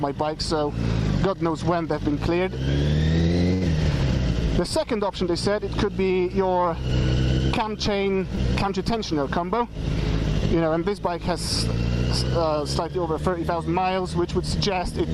my bikes, so God knows when they've been cleared. The second option they said it could be your cam chain counter tensioner combo. You know, and this bike has uh, slightly over 30,000 miles, which would suggest it